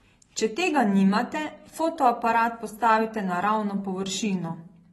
Če tega nimate, fotoaparat postavite na ravno površino.